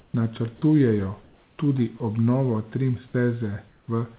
Načrtujejo tudi obnovo trim steze v